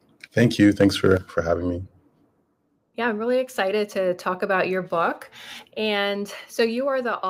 Thank you. Thanks for, for having me. Yeah, I'm really excited to talk about your book. And so you are the